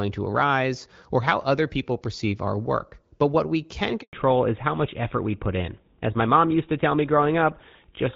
to arise, or how other people perceive our work. But what we can control is how much effort we put in. As my mom used to tell me growing up, just